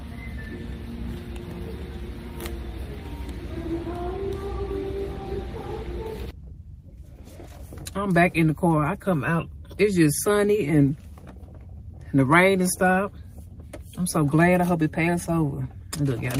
I'm back in the car. I come out. It's just sunny and, and the rain has stopped. I'm so glad. I hope it passed over. Look, y'all